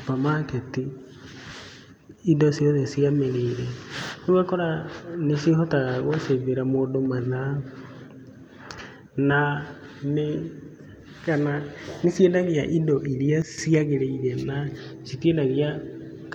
supamaketi, indo ciothe cia mĩrĩire, rĩu ũgakora nĩ cihotaga gũcĩvĩra mũndũ mathaa kana nĩ ciendagia indo iria ciagĩrĩire na citiendagia